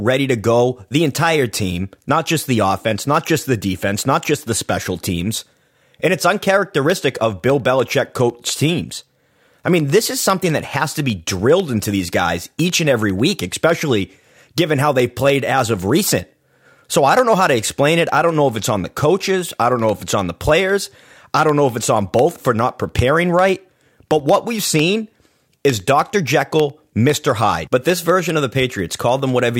ready to go, the entire team, not just the offense, not just the defense, not just the special teams. And it's uncharacteristic of Bill Belichick coach teams. I mean, this is something that has to be drilled into these guys each and every week, especially given how they've played as of recent. So I don't know how to explain it. I don't know if it's on the coaches. I don't know if it's on the players. I don't know if it's on both for not preparing right. But what we've seen is Dr. Jekyll, Mr. Hyde. But this version of the Patriots, call them whatever